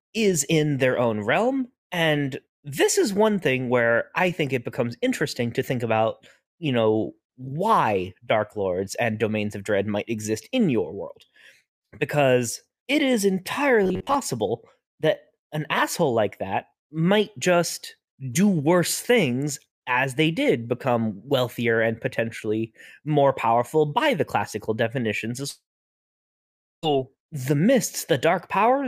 is in their own realm and this is one thing where I think it becomes interesting to think about, you know, why Dark Lords and Domains of Dread might exist in your world. Because it is entirely possible that an asshole like that might just do worse things as they did become wealthier and potentially more powerful by the classical definitions as So the mists, the dark powers,